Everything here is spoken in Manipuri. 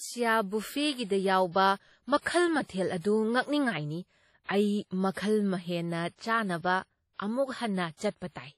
ꯃꯠꯁ꯭ꯌꯥ ꯕꯨꯐꯦꯒꯤꯗ ꯌꯥꯎꯕ ꯃꯈꯜ ꯃꯊꯦꯜ ꯑꯗꯨ ꯉꯛꯅꯤꯉꯥꯢꯅꯤ! ꯑꯩ ꯃꯈꯜ ꯍꯦꯟꯅ ꯆꯥꯅꯕ ꯑꯃꯨꯛ ꯍꯟꯅ ꯆꯠꯄ ꯇꯥꯢ꯫